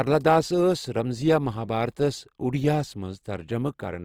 داس ٲس رمضیہ مہا بھارتس اُڈیاہس منز ترجمہٕ كرن